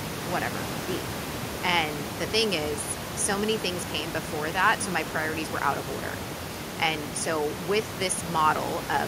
whatever it may be. And the thing is, so many things came before that. So my priorities were out of order. And so, with this model of